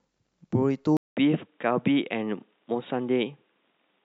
Burrito Beef Galbi and Monsunabe